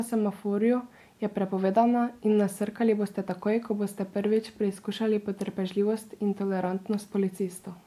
na semaforju je prepovedana in nasrkali boste takoj, ko boste prvič preizkušali potrpežljivost in tolerantnost policistov.